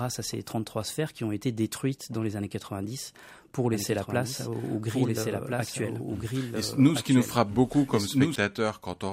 grâce à ces 33 sphères qui ont été détruites dans les années 90 pour laisser la place au, grill euh, actuel. Hmm. Et nous, ce qui nous frappe beaucoup comme spectateurs quand on